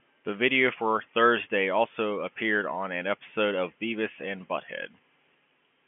The video for "Thursday" also appeared on an episode of "Beavis and Butt-head".